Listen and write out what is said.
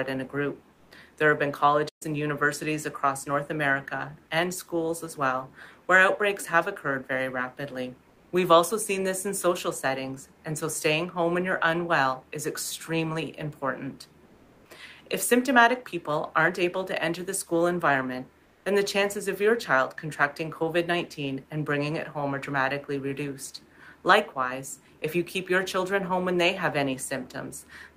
in a group. There have been colleges and universities across North America, and schools as well, where outbreaks have occurred very rapidly. We've also seen this in social settings, and so staying home when you're unwell is extremely important. If symptomatic people aren't able to enter the school environment, then the chances of your child contracting COVID 19 and bringing it home are dramatically reduced. Likewise, if you keep your children home when they have any symptoms,